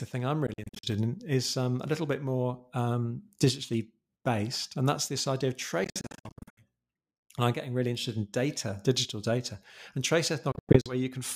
thing I'm really interested in is um, a little bit more um, digitally based, and that's this idea of trace ethnography. And I'm getting really interested in data, digital data. And trace ethnography is where you can